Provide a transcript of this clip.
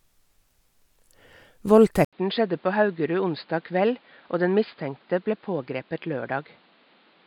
Voldtekten skjedde på Haugerud onsdag kveld, og den mistenkte ble pågrepet lørdag.